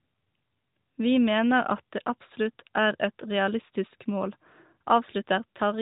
Vi mener at det absolutt er et realistisk mål, avslutter